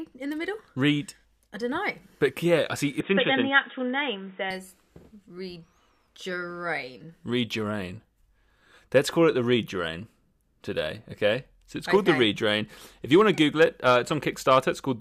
in the middle. Reed I don't know. But yeah, I see. It's interesting. But then the actual name says reed Geraine. Reed Geraine. Let's call it the reed drain today. Okay. So it's called okay. the Reed Drain. If you want to Google it, uh, it's on Kickstarter. It's called